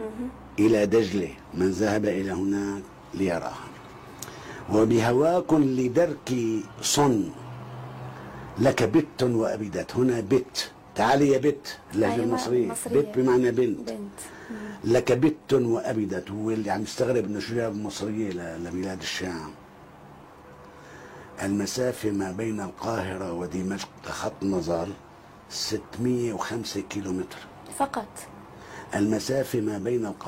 إلى دجلة من ذهب إلى هناك ليراها وبهواك لدرك صن لك بت وأبدت هنا بت تعالي يا بت اللهجة أيوة المصرية بت بمعنى بنت, بنت. لك بت وأبدت هو اللي عم يستغرب انه شو المصرية لبلاد الشام المسافة ما بين القاهرة ودمشق كخط نظر 605 كيلومتر فقط المسافة ما بين